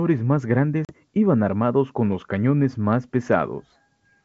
más grandes iban armados con los cañones más pesados.